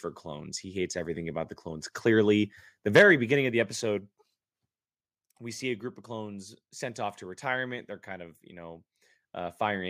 for clones. He hates everything about the clones. Clearly, the very beginning of the episode, we see a group of clones sent off to retirement. They're kind of, you know, uh, firing